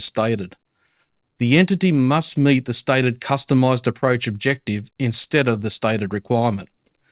stated the entity must meet the stated customized approach objective instead of the stated requirement.